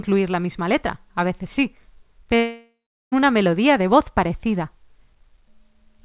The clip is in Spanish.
incluir la misma letra, a veces sí, pero una melodía de voz parecida.